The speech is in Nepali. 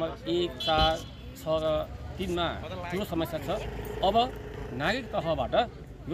नम्बर एक चार छ र तिनमा ठुलो समस्या छ अब नागरिक तहबाट यो